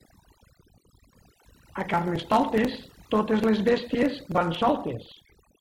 A Carnestoltes totes les bèsties van soltes.